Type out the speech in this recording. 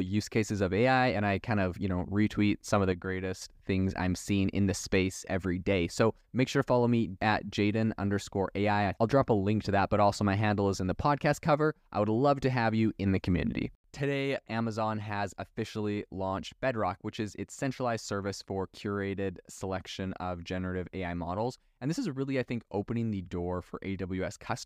use cases of AI and I kind of, you know, retweet some of the greatest things I'm seeing in the space every day. So make sure to follow me at Jaeden underscore AI. I'll drop a link to that, but also my handle is in the podcast cover. I would love to have you in the community. Today, Amazon has officially launched Bedrock, which is its centralized service for curated selection of generative AI models. And this is really, I think, opening the door for AWS customers